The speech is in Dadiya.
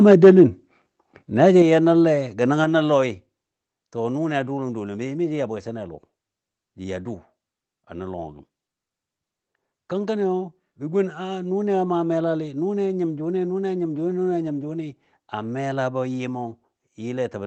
delən na jə ya nəllɛ gə nəngɔ nəlɔi to nʊni a duləm duləmi mi jə ya bwɛsənne a lɔ jə dʊ a nə lɔngɔ gəm. Kəngkəniyo bə gun a a nʊni a maa melalɨ, nʊni a nyim jʊni, nʊni a nyim jʊni, nʊni a nyim jʊni, a melabɔ yɨmə yɨle təbə